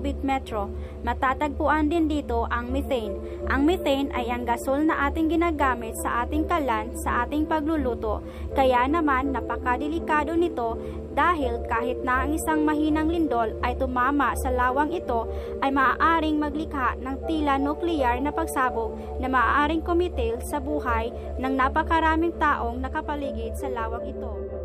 metro. Matatagpuan din dito ang methane. Ang methane ay ang gasol na ating ginagamit sa ating kalan sa ating pagluluto. Kaya naman napakadelikado nito dahil kahit na ang isang mahinang lindol ay tumama sa lawang ito ay maaaring maglikha ng tila nuklear na pagsabog na maaaring kumitil sa buhay ng napakaraming taong nakapaligid sa lawang ito.